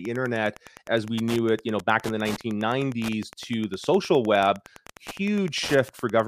the internet as we knew it, you know, back in the 1990s to the social web huge shift for government